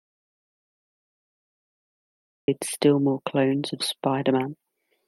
added still more clones of Spider-Man.